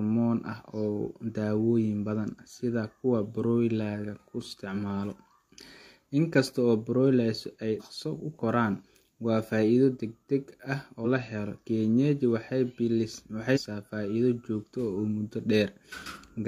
hormoon ah ama daawooyin badan, sida kuwa broiler-ka loo isticmaalo. Inkastoo broilers ay dhaqso u koraan oo faa’iido degdeg ah la helo, kienyeji waxay bixisaa faa’iido joogto ah muddo dheer